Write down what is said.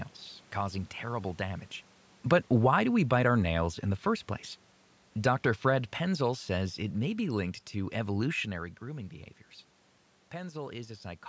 nails, causing terrible damage. But why do we bite our nails in the first place? Dr. Fred Penzel says it may be linked to evolutionary grooming behaviors. Penzel is a